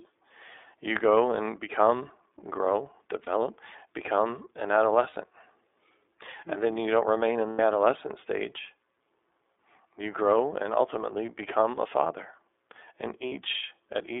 You go and become, grow, develop, become an adolescent. Mm-hmm. And then mm-hmm. you don't remain in adolescent stage. You grow and ultimately become a father. And each, at